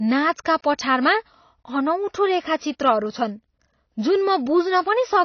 Nazca पठारमा अनौठो रेखाचित्रहरू छन् जुन म बुझ्न पनि